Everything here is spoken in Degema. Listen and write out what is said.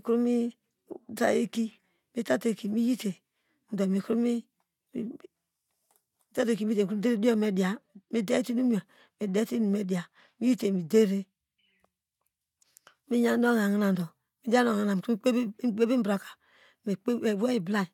ihikro mita ekein mitate mikro mikro mediya mideyite inum yor mimenete inum mediya me we ibilayi